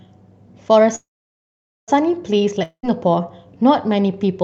for a sunny place like Singapore not many people